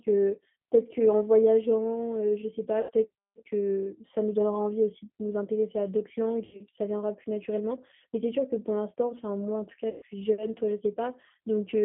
que peut-être qu'en voyageant, euh, je sais pas, peut-être que ça nous donnera envie aussi de nous intéresser à d'autres langues ça viendra plus naturellement. Mais c'est sûr que pour l'instant, enfin moi en tout cas, suis jeune, toi je sais pas. Donc,